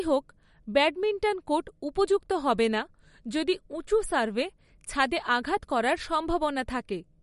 যাইহোক, badminton court উপযুক্ত হবে না যদি উঁচু সার্ভে ছাদে আঘাত করার সম্ভাবনা থাকে।